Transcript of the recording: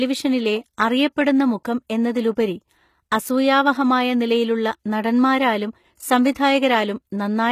ടെലിവിഷനിലെ അറിയപ്പെടുന്ന മുഖം എന്നതിലുപരി, അസൂയാവഹമായ നിലയിലുള്ള നടന്മാരാലും സംവിധായകരാലും നന്നായി